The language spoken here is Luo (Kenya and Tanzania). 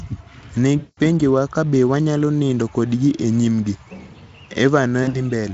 ne gipenjowa kabe wanyalo nindo kodgi e nyimgi". Eva nothi mbele